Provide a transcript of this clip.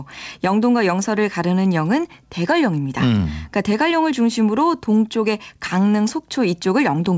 영동과 영서를 지역을 가르는 영은 대관령입니다. 음. 그러니까 대관령을 중심으로 동쪽의 강릉, 속초 이쪽을 영동